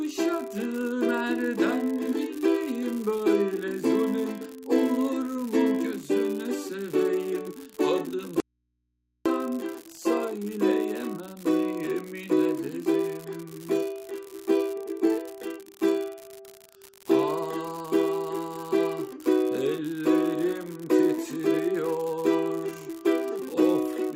adı nereden bileyim böyle zulüm olur mu gözünü seveyim Adımı sorsan söyleyemem yemin edeceğim.